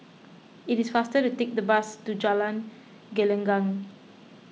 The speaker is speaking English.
it is faster to take the bus to Jalan Gelenggang